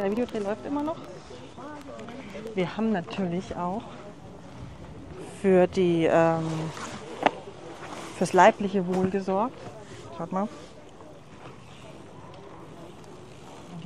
der Videodreh läuft immer noch. Wir haben natürlich auch für die ähm, fürs leibliche Wohl gesorgt. Schaut mal. Da